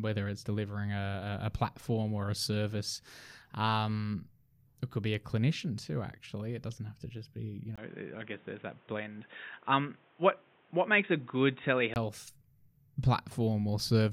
whether it's delivering a, a, platform or a service. Um, it could be a clinician too. Actually, it doesn't have to just be you know. I guess there's that blend. Um, what what makes a good telehealth platform or service